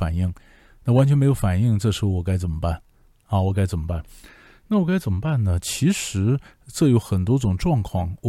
反应。那完全没有反应，这时候我该怎么办啊？我该怎么办？那我该怎么办呢？其实这有很多种状况，我